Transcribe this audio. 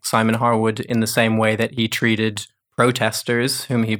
Simon Harwood in the same way that he treated protesters whom he